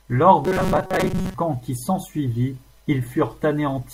Lors de la bataille du Camp qui s'ensuivit, ils furent anéantis